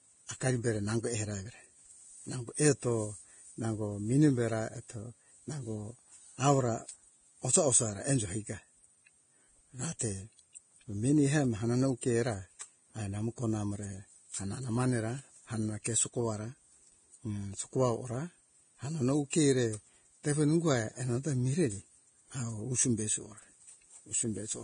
hakari bere nango era emire nango eto nango mine bera eto nango aora osa osa re enjo ika rate meni hea hanana uke ra err namoko namo re hanana mane ra amna ke sokowa ra hm sokoa orara hana nou ke re tepo nungo ai enanta mireri au usu besi ora usu besi